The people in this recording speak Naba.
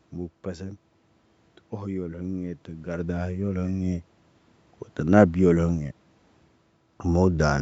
mu pasaŋg. Oho yolon ɲe te garda yoloŋg ne. Wo ta nab biyoloŋge. Moo daanən,